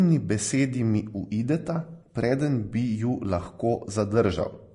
besedi mi uideta, preden bi ju lahko zadržal.